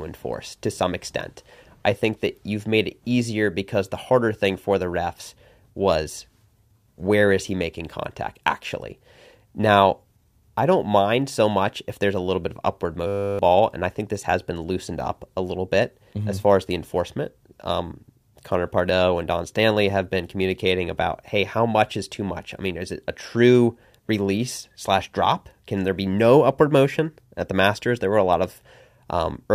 enforce to some extent. I think that you've made it easier because the harder thing for the refs was where is he making contact actually. Now, I don't mind so much if there's a little bit of upward motion ball, and I think this has been loosened up a little bit mm-hmm. as far as the enforcement. Um, Connor Pardoe and Don Stanley have been communicating about, hey, how much is too much? I mean, is it a true release slash drop? Can there be no upward motion at the Masters? There were a lot of um,